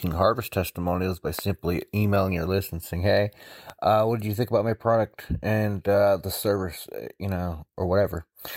can harvest testimonials by simply emailing your list and saying, "Hey, uh, what do you think about my product and uh, the service, uh, you know, or whatever?"